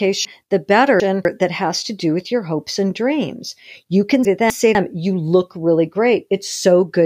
the better that has to do with your hopes and dreams. You can say to them, You look really great. It's so good